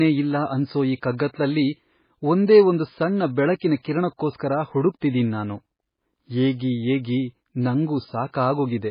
ಇಲ್ಲ ಅನ್ಸೋ ಈ ಕಗ್ಗತ್ಲಲ್ಲಿ ಒಂದೇ ಒಂದ್ ಸಣ್ಣ ಬೆಳಕಿನ್ ಕಿರಣಕ್ಕೋಸ್ಕರ ಹುಡುಕ್ತಿದೀನ್ ನಾನು.. ಏಗಿ ಏಗಿ ನಂಗೂ ಸಾಕಾಗೋಗಿದೆ.